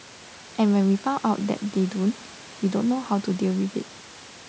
and when we found out that they don't we don't know how to deal with it